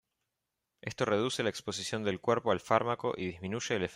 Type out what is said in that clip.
Esto reduce la exposición del cuerpo al fármaco y disminuye el